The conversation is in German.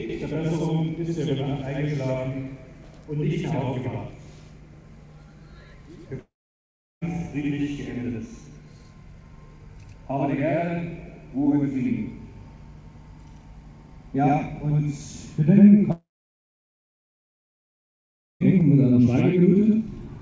Weg der Besserung ist er über Nacht eingeschlafen und nicht mehr aufgewacht. Für Kampf friedlich geendet. Habe die Erde, Ruhe und Frieden. Ja, und wir denken, Karl denken mit einer Schweigeminute.